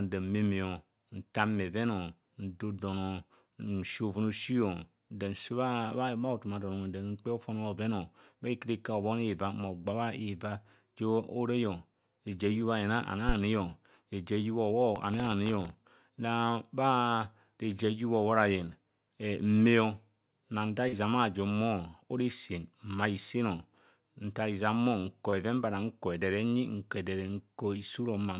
Sanda nneeme o, ntang bheveno ndo dono nsi bhoven aosi nda insee bha hithoma don unwe man kpe fofone bhoven, bha llvaa ja horai reje a hyubba iina anaani o, reje a hiyubha hobho anaani o, bha reje a hiyubha hohorayen mme o nnantha izam ajum o, ora isiin nnbhai isiin o ntha izam o, nko bheven ba nnanka edere enyi nko edere nko isuro mma